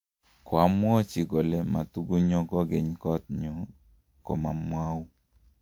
koamwochi kole matukunyo kukenykotnyu ko mamwou